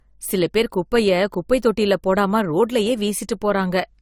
சில பேர் குப்பைய குப்பை தொட்டியில் போடாம ரோட்லயே வீசிட்டுப் போறாங்க